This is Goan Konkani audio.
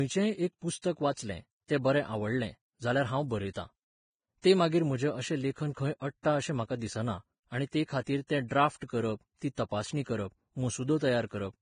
खंयचेय एक पुस्तक वाचलें, ते बरें आवडलें, जाल्यार हांव बरयतां. ते मागीर म्हजें अशें लेखन खंय अडटा अशें म्हाका दिसना आनी तेखातीर तें ड्राफ्ट करप, ती तपासणी करप, मसुदो तयार करप